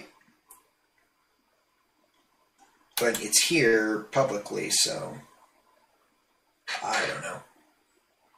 but it's here publicly, so I don't know.